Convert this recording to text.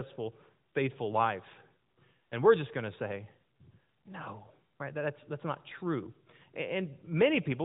successful, faithful life. And we're just going to say, no right? That's, that's not true. And many people,